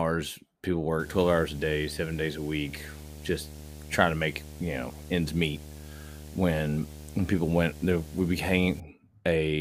hours people work 12 hours a day, seven days a week, just trying to make, you know, ends meet when, when people went, we hanging a